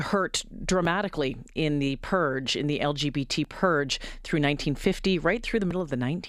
hurt dramatically in the purge, in the LGBT purge through 1950, right through the middle of the